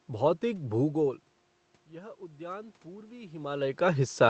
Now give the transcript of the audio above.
भौतिक भूगोल यह उद्यान पूर्वी हिमालय का हिस्सा